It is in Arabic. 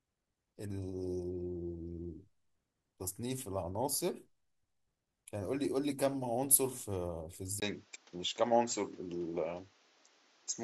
ال- تصنيف العناصر يعني قول لي قول لي كم عنصر في في الزنك مش كم عنصر ال... اسمه